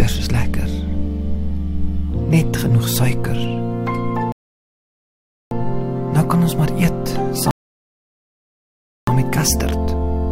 is lekker. Net genoeg suiker. Nou kan ons maar eet saam met custard.